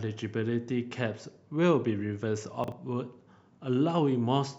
eligibility caps will be revised upward allowing more